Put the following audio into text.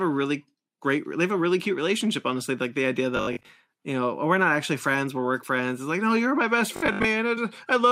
a really great, they have a really cute relationship. Honestly, like the idea that like you know oh, we're not actually friends, we're work friends. It's like, no, you're my best friend, man. I, just, I love